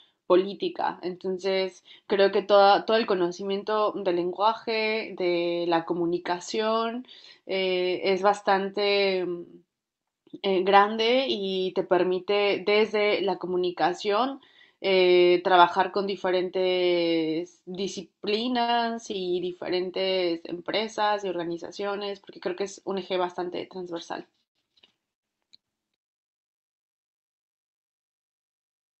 política. Entonces, creo que toda, todo el conocimiento del lenguaje, de la comunicación, eh, es bastante mm, eh, grande y te permite desde la comunicación eh, trabajar con diferentes disciplinas y diferentes empresas y organizaciones, porque creo que es un eje bastante transversal.